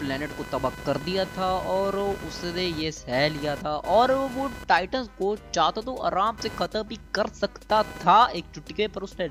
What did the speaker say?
planet को तबाह कर दिया था और उसने ये सह लिया था और वो टाइटन्स को चाहता तो आराम से खत्म भी कर सकता था एक चुटके पर उसने